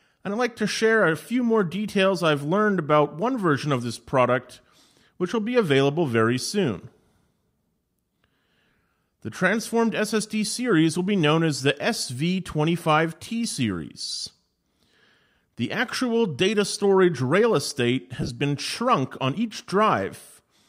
and I'd like to share a few more details I've learned about one version of this product which will be available very soon. The transformed SSD series will be known as the SV25T series. The actual data storage rail estate has been shrunk on each drive